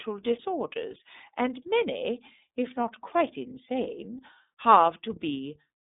disorders, and many, if not quite insane, have to be